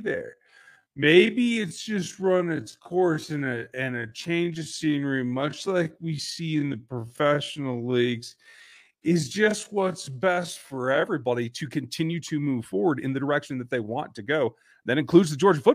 there. Maybe it's just run its course and a, and a change of scenery, much like we see in the professional leagues, is just what's best for everybody to continue to move forward in the direction that they want to go. That includes the Georgia